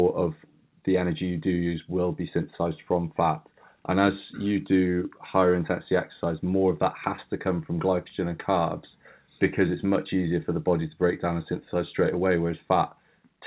of the energy you do use will be synthesized from fat. And as you do higher intensity exercise, more of that has to come from glycogen and carbs because it's much easier for the body to break down and synthesize straight away, whereas fat